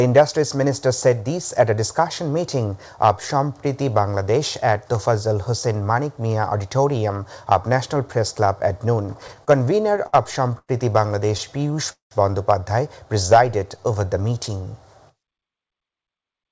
Industries Minister said this at a discussion meeting of Shampriti Bangladesh at Tofazzal Hossain Manik Miah Auditorium of National Press Club at noon. Convener of Shampriti Bangladesh Piyush Bandyopadhyay presided over the meeting.